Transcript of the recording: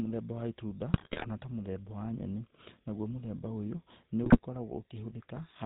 mũthemba wa ĩtunda kana ta mũthemba wa nyenĩ. Naguo mũthemba ũyũ nĩ ũgĩkoragwo ũkĩhũthĩka